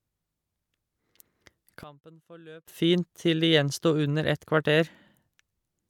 Kampen forløp fint til det gjensto under et kvarter.